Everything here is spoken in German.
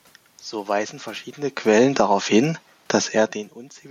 So weisen verschiedene Quellen darauf hin, dass er den „unzivilisierten“